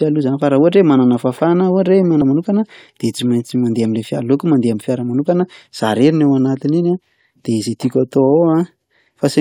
aloha zany, fa raha ohatra hoe manana fahafahana ohatra hoe manana manokana de tsy maintsy mandeha am'le fia- aleoko mandeha am'fiara manokana, za rery ny anatin'iny de zay tiako atao ao a fa saingy